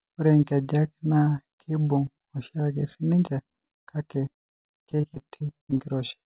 Ore inkejek naa keibung' oshiake siininche, kake keikiti enkiroshi.